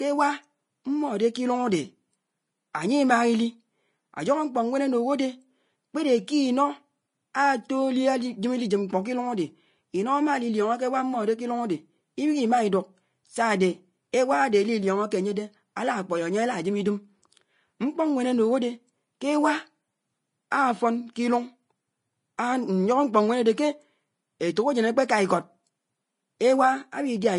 kéwá mmódé kilùñ ádé ányímáhá ílí, ájóhó mkpó nwén ánùhó dé, kpéré kinó átòli álíjém ílíjém ílijíb mkpó kilùñ ádé, ínó ámáli líoñó kéwá mmòdé kilùñ ádé íwíhí ímá ídùk sádé éwádé lílióñóké ányédé álá kpói ányé álájém idòm, mkpó ñwén ánùhó dé kéwá áfón kilùñ ñjógó mkpó ñwén ádé ké éfòk ájén ákpéká íkód, éwá áwí díá